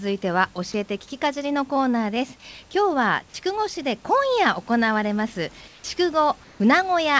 いては教えて聞きかじりのコーナーです今日は筑後市で今夜行われます筑後船小屋